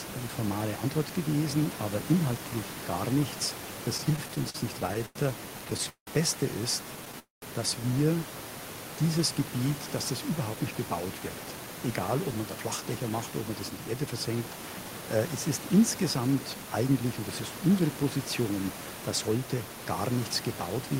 eine formale Antwort gewesen, aber inhaltlich gar nichts. Das hilft uns nicht weiter. Das Beste ist, dass wir dieses Gebiet, dass das überhaupt nicht bebaut wird. Egal, ob man da Flachdächer macht, ob man das in die Erde versenkt. Äh, es ist insgesamt eigentlich, und das ist unsere Position, da sollte gar nichts gebaut